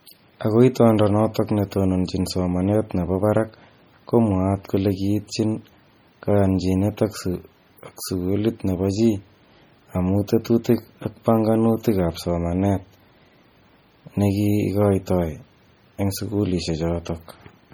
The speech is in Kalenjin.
Ako itondo notok ne tonondochin somanet nebo barak ko mwaat kole kii itchin kayanchinet ak sululit nebo chii amu tetutik ak panganutik ab somanet neki kootoi eng sukulishek chotok.